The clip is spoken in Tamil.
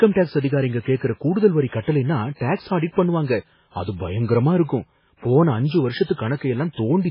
டேக்ஸ் அதிகாரிங்க கேக்குற கூடுதல் வரி கட்டலைன்னா டேக்ஸ் ஆடிட் பண்ணுவாங்க, அது பயங்கரமா இருக்கும், போன அஞ்சு வருஷத்து கணக்க எல்லாம் தோண்டித்